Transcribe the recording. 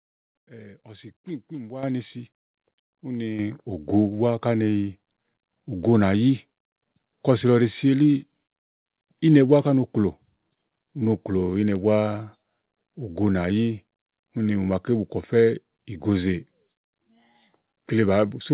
ɔ̀sì kpíìmkpíìm búá ne si úni ògo búá ka ne yiògo nà yí ka ɔ̀sì lɔ ɖèe si elíì, ínɛ búá ka nɔ klòu no klò ínɛ búá ògo nà yi úni mò màaké bu kè ɔfɛ́ ìgozè kele bàá súù